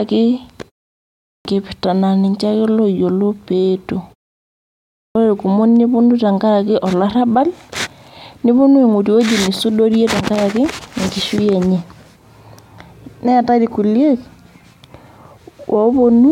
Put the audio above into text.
enkipirta na ninche ake loyiolo petuo. Ore irkumok neponu tenkaraki olarrabal, neponu aing'oru ewueji nisudorie tenkaraki enkishui enye. Neetae irkulie oponu